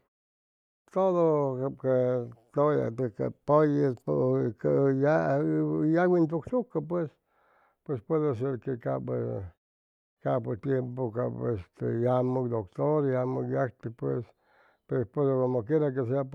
tʉdo cap ca tʉyatʉg cap pʉyʉ hʉy yagwintucsucʉ pues pues pueda ser que cap papʉ tiempu cap este llamʉ doctor llamʉ yacti pues pero como quiera que sea